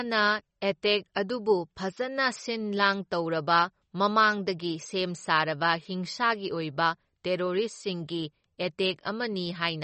attack ꯑꯗꯨꯕꯨ ꯐꯖꯅ ꯁꯤꯟꯂꯥꯡ ꯇꯧꯔꯕ, ꯃꯃꯥꯡꯗꯒꯤ ꯁꯦꯝꯁꯥꯔꯕ ꯍꯤꯡꯁꯥꯒꯤ ꯑꯣꯢꯕ ꯇꯦꯔꯣꯔꯤꯁꯁꯤꯡꯒꯤ ꯑꯦꯇꯦꯛ ꯑꯃꯅꯤ ꯍꯥꯢꯅ